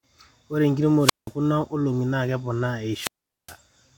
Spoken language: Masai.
ore enkiremore kuna oleng'I naa keponaa